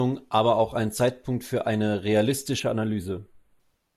aber auch ein Zeitpunkt für eine realistische Analyse.